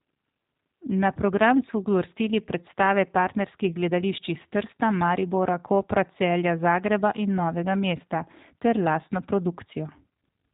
Na program so uvrstili predstave partnerskih gledališč iz Trsta, Maribora, Kopra, Celja, Zagreba in Novega mesta ter lastno produkcijo.